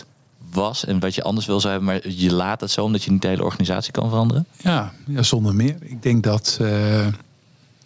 was en wat je anders wil zou hebben, maar je laat het zo omdat je niet de hele organisatie kan veranderen? Ja, ja zonder meer. Ik denk dat